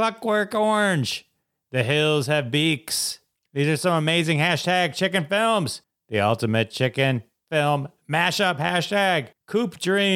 clockwork orange. The hills have beaks. These are some amazing hashtag chicken films. The ultimate chicken film mashup hashtag. Coop